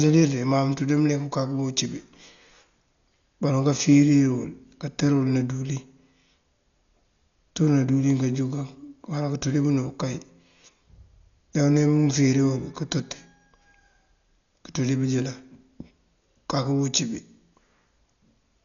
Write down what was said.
de me kaţa kancíţ ulek kak bí nací bí, baloŋ kafíiri yul kantër ná díwulin. Kantër ná díwulin kanjúkan wala kanţú dí bënú ukáy ujá uler wí ufíiri yël këtoti kanţú dí bëjëlan ukak bí ucí bí,